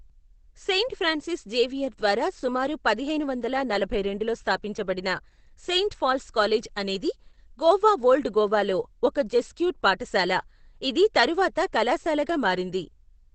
Saint Francis Xavier ద్వారా సుమారు పదిహేను వందల నలభై రెండులో స్థాపించబడిన సెయింట్ పాల్స్ కాలేజ్ అనేది గోవా ఓల్డ్ గోవాలో ఒక జెస్యూట్ పాఠశాల, ఇది తరువాత కళాశాలగా మారింది.